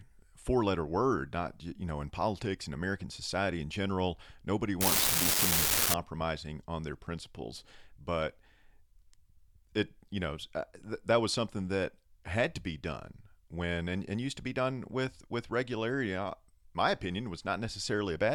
four letter word, not, you know, in politics and American society in general. Nobody wants to be seen as compromising on their principles. But it, you know, uh, that was something that had to be done when, and, and used to be done with, with regularity. Uh, my opinion was not necessarily a bad